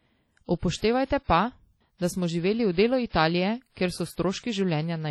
Upoštevajte pa, da smo živeli v delu Italije, kjer so stroški življenja